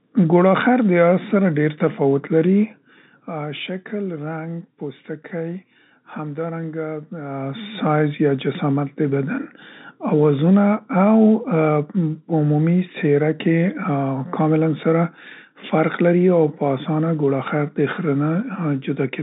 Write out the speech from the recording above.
ګوړاخر د اس سره ډير تفاوت لري، ا شکل، رنګ، پوستکی همدارنګه ا سایز یا جسامت د بدن، اوازونه او ام په عمومي څيره کې کاملاً سره فرق لري او په اسانه ګوړاخر د خره نه جدا